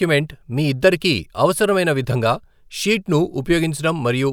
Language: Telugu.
డాక్యుమెంట్ మీ ఇద్దరికీ అవసరమైన విధంగా షీట్ను ఉపయోగించడం మరియు